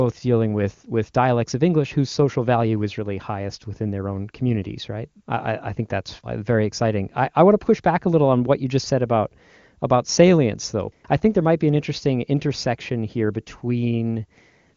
both dealing with with dialects of English whose social value is really highest within their own communities, right? I, I think that's uh, very exciting. I, I want to push back a little on what you just said about about salience, though. I think there might be an interesting intersection here between